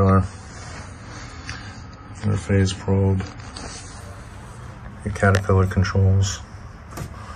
interphase probe, Caterpillar controls,